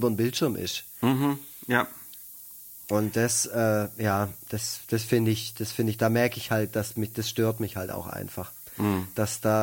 über den Bildschirm ist. Mhm, ja. Und das, äh, ja, das, das finde ich, das finde ich, da merke ich halt, dass mich, das stört mich halt auch einfach mhm. dass da